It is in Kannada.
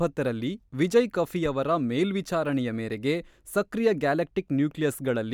ಒಂಬತ್ತ ರಲ್ಲಿ ವಿಜಯ್ ಕಫಿಯವರ ಮೇಲ್ವಿಚಾರಣೆಯ ಮೇರೆಗೆ ಸಕ್ರಿಯ ಗ್ಯಾಲಕ್ಟಿಕ್ ನ್ಯೂಕ್ಲಿಯಸ್ಗಳಲ್ಲಿ